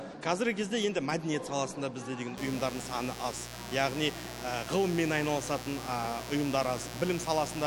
қазіргі кезде енді мәдениет саласында бізде деген ұйымдардың саны аз яғни ғылыммен айналысатын ұйымдар аз білім саласындағы